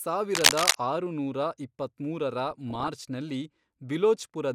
ಸಾವಿರದ ಆರುನೂರ ಇಪ್ಪತ್ಮೂರರ ಮಾರ್ಚ್ನಲ್ಲಿ ಬಿಲೋಚ್ಪುರದಲ್ಲಿ